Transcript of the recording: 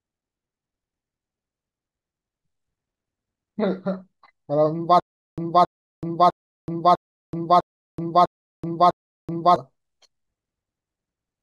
أنا من بعد كده